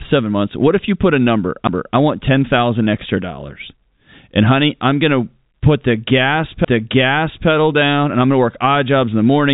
Seven months. What if you put a number? I want ten thousand extra dollars. And honey, I'm gonna put the gas pedal down, and I'm gonna work odd jobs in the morning